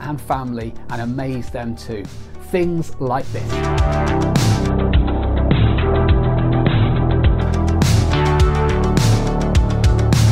and family and amaze them too. Things like this.